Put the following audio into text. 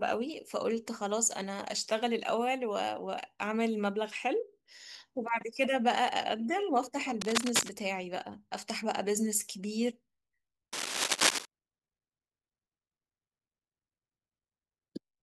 قوي فقلت خلاص انا اشتغل الاول و... واعمل مبلغ حلو وبعد كده بقى اقدم وافتح البيزنس بتاعي بقى افتح بقى بيزنس كبير